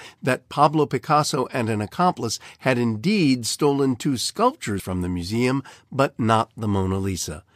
that Pablo Picasso and an accomplice had indeed stolen two sculptures from the museum, but not the Mona Lisa.